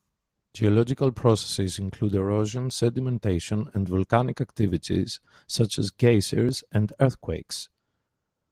Geological processes include erosion, sedimentation, and volcanic activities such as geysers and earthquakes.